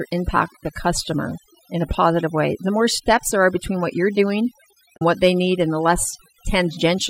or impact the customer in a positive way. The more steps there are between what you're doing what they need, and the less tangential